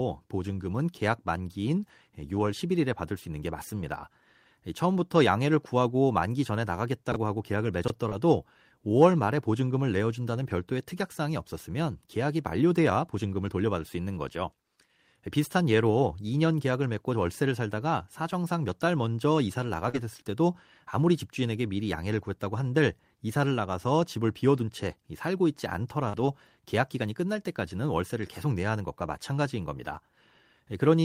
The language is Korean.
보증금은 계약 만기인 6월 11일에 받을 수 있는 게 맞습니다. 처음부터 양해를 구하고 만기 전에 나가겠다고 하고 계약을 맺었더라도 5월 말에 보증금을 내어준다는 별도의 특약사항이 없었으면 계약이 만료돼야 보증금을 돌려받을 수 있는 거죠. 비슷한 예로 2년 계약을 맺고 월세를 살다가 사정상 몇 달 먼저 이사를 나가게 됐을 때도 아무리 집주인에게 미리 양해를 구했다고 한들 이사를 나가서 집을 비워둔 채 살고 있지 않더라도 계약 기간이 끝날 때까지는 월세를 계속 내야 하는 것과 마찬가지인 겁니다. 예, 그러니